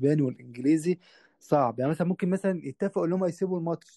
والانجليزي صعب يعني مثلا ممكن مثلا يتفقوا ان هم يسيبوا الماتش